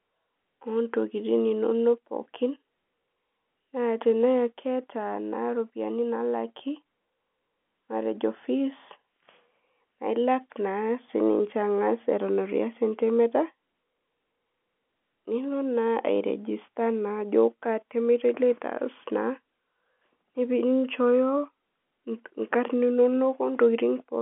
ontokitin inonok pookin na teneeta ntokitin nalaki matejo fees nailak na sininche atan itu lak entemata ninchooyo nkarb inono ontokitin